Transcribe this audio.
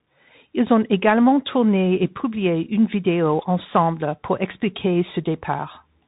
Ils ont également tourné et publié une vidéo ensemble pour expliquer ce départ.